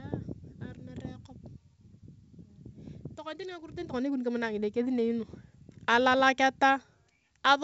aruner akop tokona tani ngakiro na ikote na angidekosinei, nu alakaketa